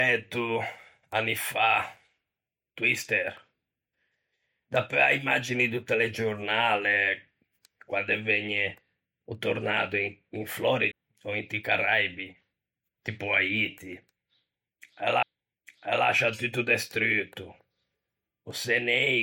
fæto anni fa, "Twister", dapeu a-e imagini do telegiornale quande vëgne o tornado in Flòrdia, ò inti Caraibi, tipo Haiti, e lascia tutto destruto; o çê